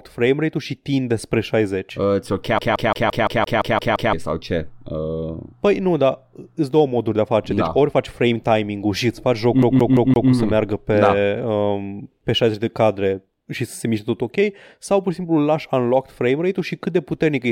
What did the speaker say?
frame rate-ul și tinde spre 60. Uh, ți-o capuie sau ce? Uh... Păi nu, dar îți două moduri de a face. Deci da. ori faci frame timing-ul și îți faci jocul mm-hmm. să meargă pe, da. um, pe 60 de cadre și să se miște tot ok, sau pur și simplu lași unlocked frame rate-ul și cât de puternic e